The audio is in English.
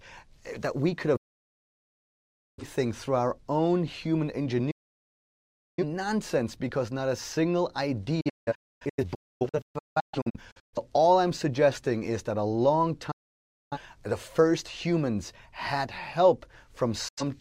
that we could have everything through our own human ingenuity nonsense because not a single idea is born out of a vacuum. So, all I'm suggesting is that a long time the first humans had help from some